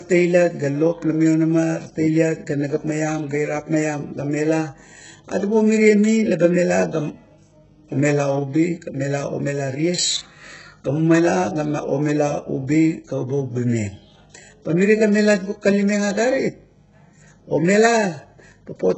tatailit ga lop la maionama tatailit ga nagap maiam ga irap maiam la mela, atabo mirie mila ga momela ubi ga omela ties ga mila ga omela ubi ga ba ubimeng. Pa mirie la melat man kalimeng agarit, omela papot